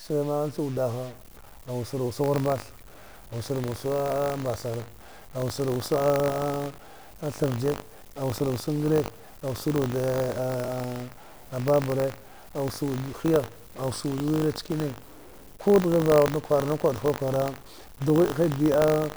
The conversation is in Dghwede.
sihu maha nckem wudha wusa was hrmbath, wusar waca mbasara, wusar wasa a thvdza a wasar wude ba baza, wasa wude hiya, a wasar wasa ngre, wasa uda wira, nick ku dighe, maha wuda kura kwara, kwa kwara dughwede bi a